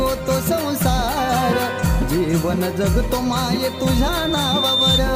तो संसार जीवन जगतो माये तुझ्या नावावर